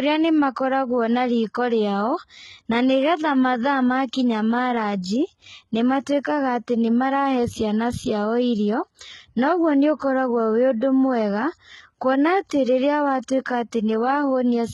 kũrĩa nĩmakoragwo na riko rĩao, na nĩgetha mathaa makinya ma ranji, nĩmatuĩkaga atĩ nĩmarahe ciana ciao irio, noguo nĩũkoragwo wĩ ũndũ mwega, kuona atĩ rĩrĩa watuĩka atĩ nĩwahũnia